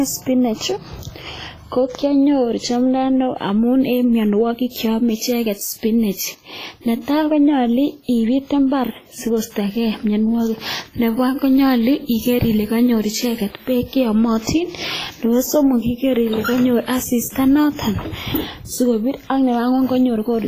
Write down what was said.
spinach ko kionyoru chomdono amun en mionwokik cheome icheket spinach, netaa konyolu ibiit imbar sikostokee mionwokik, nebo oeng konyolu iker ilee konyor icheket beek cheyomotin nebo somok iker ilee konyor asista noton sikobir ak nebo ang'wan konyor koristo